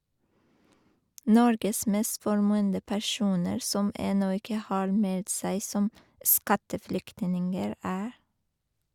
Norges mest formuende personer, som ennå ikke har meldt seg som skatteflyktninger, er...